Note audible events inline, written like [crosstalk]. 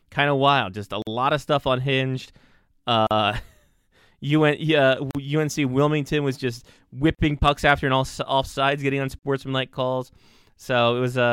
Kind of wild, just a lot of stuff unhinged. Uh, UN, [laughs] UNC Wilmington was just whipping pucks after an off offsides, getting unsportsmanlike calls. So it was a